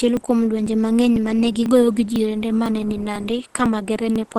achiel kuom lwenje mang'eny ma ne gigoyo gi jirendegi ma ne ni Nandi, ka Magere ne